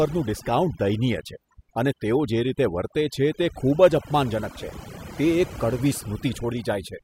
પરનું ડિસ્કાઉન્ટ દયનીય છે અને તેઓ જે રીતે વર્તે છે તે ખૂબ જ અપમાનજનક છે. તે એક કડવી સ્મૃતિ છોડી જાય છે.